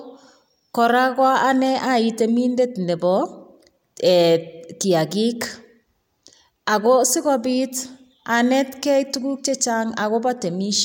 kora oi temindet nebo kiagik ako sikobit anetkei tuguk chechang' agobo temisiet